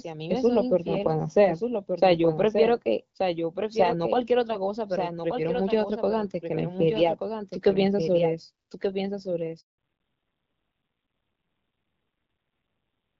si a mí me son infieles, eso es lo peor que me pueden hacer. O sea, yo prefiero que, o sea, no cualquier otra cosa, pero prefiero muchas otras cosas antes que la infidelidad. ¿Tú qué piensas sobre eso?